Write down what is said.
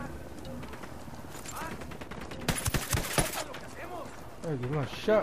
I get my shot